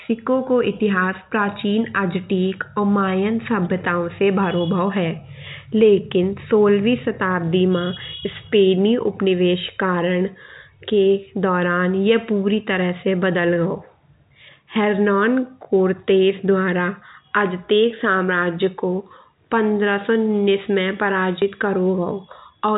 को इतिहास प्राचीन उमायान सभ्यताओं से भरौ भायो है। लकिन सोलहवीं शताब्दी मा स्पैनी उपनिवेश करण ये पूरी तरह से बदल गाओ। हर्नोन कॉर्तेश दुआरा अजतेय साम्राज्य को पंद्रह सौ उन्नेस में पराजित करौ गाओ। और